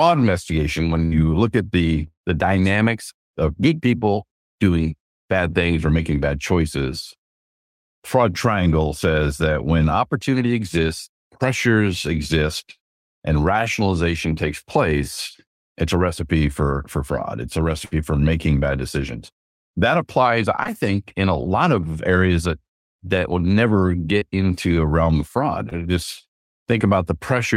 investigation, when you look at the the dynamics of geek people doing bad things or making bad choices, fraud triangle says that when opportunity exists, pressures exist, and rationalization takes place, it's a recipe for for fraud. It's a recipe for making bad decisions that applies, I think, in a lot of areas that that will never get into a realm of fraud. Uh, just think about the pressure